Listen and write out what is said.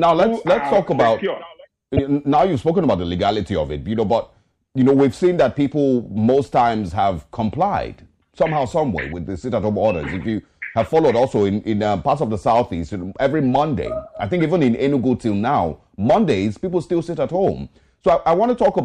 now let's let's talk about. Now you've spoken about the legality of it, you know, but you know we've seen that people most times have complied somehow, some way with the sit-at-home orders. If you have followed also in, in uh, parts of the southeast every Monday. I think even in Enugu till now, Mondays, people still sit at home. So I, I want to talk